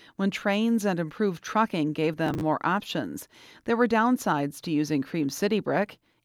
when trains and improved trucking gave them more options. There were downsides to using Cream City brick.